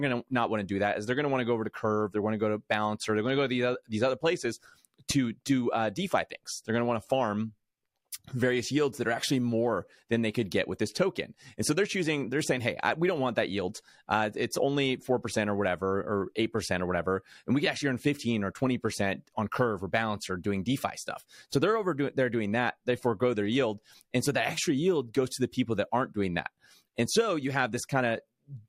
gonna not want to do that is they're gonna want to go over to Curve, they're gonna go to Balancer, or they're gonna go to these other, these other places to do uh, DeFi things. They're gonna want to farm various yields that are actually more than they could get with this token. And so they're choosing, they're saying, hey, I, we don't want that yield. Uh, it's only 4% or whatever, or 8% or whatever. And we can actually earn 15 or 20% on curve or balance or doing DeFi stuff. So they're over doing, they're doing that. They forego their yield. And so that extra yield goes to the people that aren't doing that. And so you have this kind of